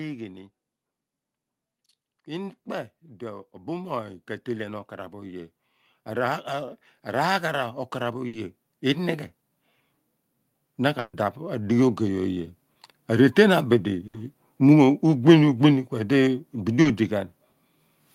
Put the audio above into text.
miighi ni ikpe di obumuony keeen katelian okaraph oye. Araaghara okaraph oye inighe na ka daph a nighi ogey oye mo ugbini ugbini kuedi bidi odighan